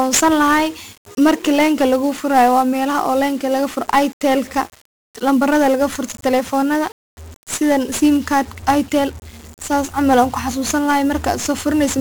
lahay marki lenka lugufurayo oo wa melaha lenka lagafuro oo itelka ah. Nambarada lagafurto telefonada sida simkarka itel sidas camal ayan kusoxasusani marka ad tageyso